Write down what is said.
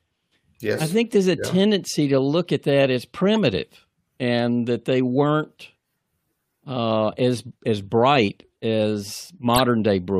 Yes. I think there's a yeah. tendency to look at that as primitive and that they weren't uh, as as bright as modern day